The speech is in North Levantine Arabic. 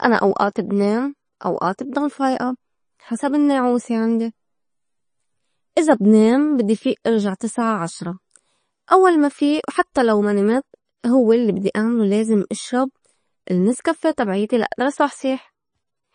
أنا أوئات بنام أوئات بضل فايئة حسب النّاعوسة عندي إذا بنام بدّي فيئ إرجع تسعة عشرة، أوّل ما فيئ وحتّى لو ما نمت هوّ الّي بدّي أعملو لازم إشرب النسكافيه تبعيتي لا إئدر صحصح